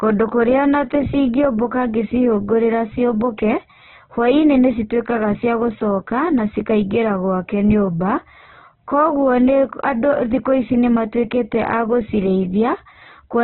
kũndũ kũria ona cingĩũmbũka angĩcihũrĩra cĩũmbũke, hwaĩinĩ nĩcĩtuĩkaga cia gũcoka na cikaingĩra gwake nyũmba kwoguo andũ thikũ ici nĩmatũĩkĩte agũcirĩithia